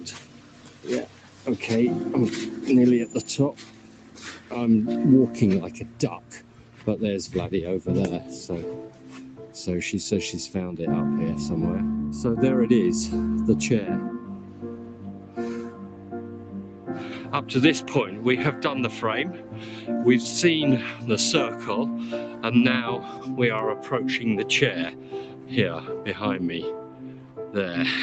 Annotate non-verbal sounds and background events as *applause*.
Yeah. Okay, I'm nearly at the top. I'm walking like a duck. But there's Vladdy over there, so so she says she's found it up here somewhere. So there it is, the chair. Up to this point, we have done the frame, we've seen the circle, and now we are approaching the chair here behind me. There. *laughs*